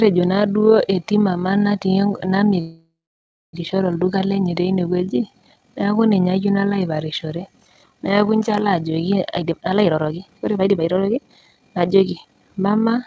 Matejo naa duo etii mamaa namirisho tolduka lenye teine wueji neaku ninye ayou nalo aiparishore. Neaku inchi aiko pee alo aiparishore, neaku inchi ilo ajoki, alo airoroki, ore pee aidip airoroki najoki, 'mamaa